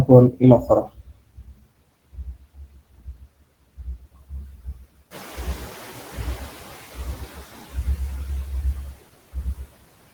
haboon ini laqoroh .